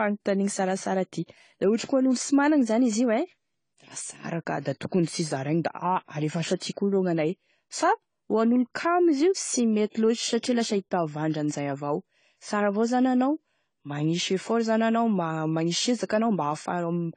fagnontaniany sarasara ity, laha ohatry ka hoan'olo sy managny zany izy io e da sara ka da tokony sinzaraigny da alefaso aty koa lo gn'anay fa ho an'olo kamo izy io sy mety loatry satria lasa hitavandra an'izay avao, sara avao zany anao magnisy effort zany anao magnisy ezaka hanao mba ahafahanao